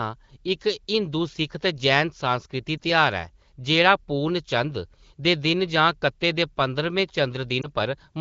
इक हिंदू, सिक्ख ते जैन सांस्कृतिक तेहार ऐ जेह्‌‌ड़ा पूर्णचंद दे दिन जां कत्ते दे पंदरमें चंद्र दिन पर